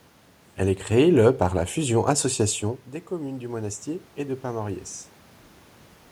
Elle est créée le par la fusion-association des communes du Monastier et de Pin-Moriès.